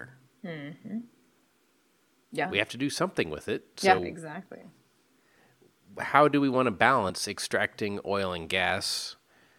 Mm-hmm. Yeah. We have to do something with it. So yeah, exactly. How do we want to balance extracting oil and gas